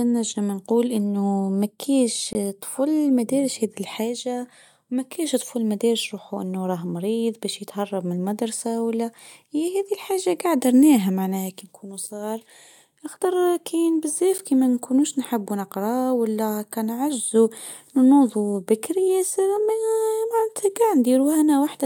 نرجع نقول انه مكيش طفل مدارس. في هذه الحاجه ما كاينش الطفل انه وراه مريض. ترشد الحاجه. اختراقين بالزاف كما نكونوش نحب نقرا ولا كنعجز ونوضوا بكري.وانا واحده